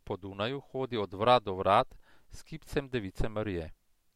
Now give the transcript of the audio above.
po Dunaju hodi od vrat do vrat s kipcem Device Marije.